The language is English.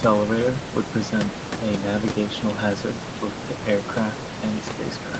elevator would present a navigational hazard, both to aircraft and spacecraft.